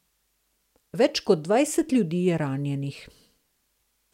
Več kot dvajset ljudi je ranjenih.